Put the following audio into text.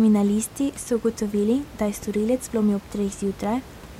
Kriminalisti so ugotovili, da je storilec vlomil ob treh zjutraj,